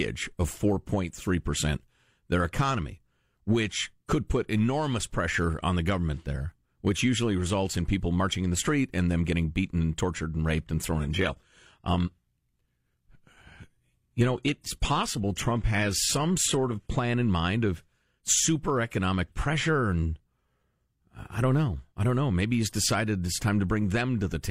of 4.3%, their economy, which could put enormous pressure on the government there, which usually results in people marching in the street and them getting beaten, tortured, and raped and thrown in jail. Um, you know, it's possible Trump has some sort of plan in mind of super economic pressure and uh, I don't know. I don't know. Maybe he's decided it's time to bring them to the